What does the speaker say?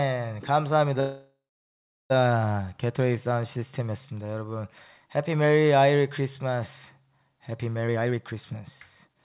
감사합니다 게토웨이 사운드 시스템이었습니다 여러분 해피 메리 아이리 크리스마스 해피 메리 아이리 크리스마스